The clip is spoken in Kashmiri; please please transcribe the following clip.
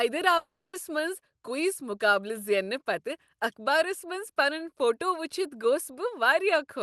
حیدرآبادس منز کوئز مقابلہٕ زیننہٕ پتہٕ اخبارس منز پنن فوٹو وُچھتھ گوس بہٕ واریاہ